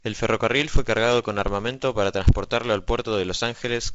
El ferrocarril fue cargado con armamento para transportarlo al puerto de Los Ángeles,